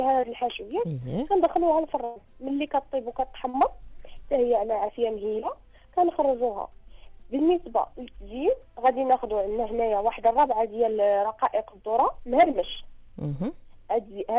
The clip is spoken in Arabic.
هذه الحشويه كندخلوها الفران ملي كطيب وكتحمر حتى هي على عافيه مهيله كنخرجوها بالنسبه للتزيين غادي ناخذوا عندنا هنايا واحد الربعه ديال رقائق الذره مهرمش هاد هاد